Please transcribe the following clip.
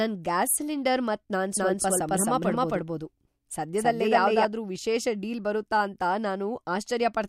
ನನ್ gas cylinder ಮತ್ ನಾನ್ ಸ್ವಲ್ಪ ಸಂಭ್ರಮ ಪಡ್ಬೋದು! ಸದ್ಯದಲ್ಲೇ ಯಾವ್ದಾದ್ರು ವಿಶೇಷ ಡೀಲ್ ಬರುತ್ತಾ ಅಂತ ನಾನು ಆಶ್ಚರ್ಯ